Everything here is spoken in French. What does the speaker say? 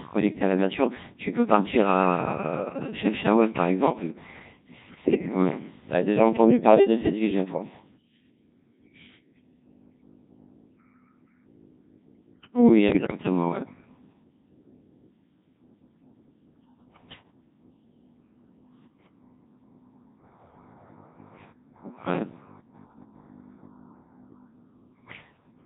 connecté à la nature, tu peux partir à Chefchaouen par exemple. C'est, ouais, t'as déjà entendu parler de cette ville je pense. Oui exactement, ouais. Ouais.